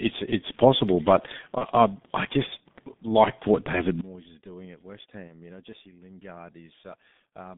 it's it's possible. But I, I, I just like what David Moyes is doing at West Ham. You know, Jesse Lingard is uh, um,